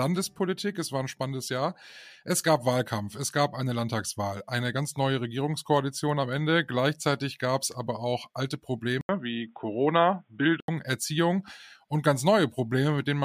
Landespolitik. Es war ein spannendes Jahr. Es gab Wahlkampf, es gab eine Landtagswahl, eine ganz neue Regierungskoalition am Ende. Gleichzeitig gab es aber auch alte Probleme wie Corona, Bildung, Erziehung und ganz neue Probleme, mit denen